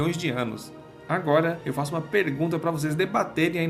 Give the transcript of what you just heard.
de anos. Agora, eu faço uma pergunta para vocês debaterem aí